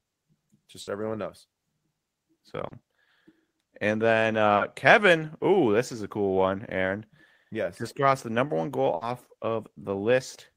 just so everyone knows. So, and then uh, Kevin. Oh, this is a cool one, Aaron. Yes. Just crossed the number one goal off of the list